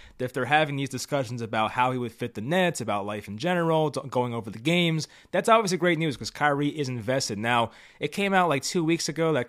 If they're having these discussions about how he would fit the Nets, about life in general, going over the games, that's obviously great news because Kyrie is invested. Now, it came out like two weeks ago that